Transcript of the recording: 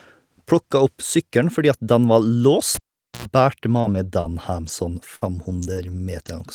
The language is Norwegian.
Plukka opp sykkelen, fordi at den var låst, bærte med meg den heim sånn fem hundre meter eller